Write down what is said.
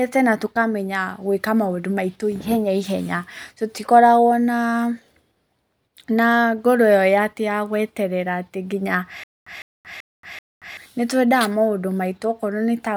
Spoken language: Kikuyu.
na tũkamenya gũĩka maũndu maitũ ihenya ihenya, tũtikoragwo na ngoro ĩyo atĩ ya gũeterera atĩ nginya Nĩ tũendaga maũndũ maitũ okorwo nĩ ta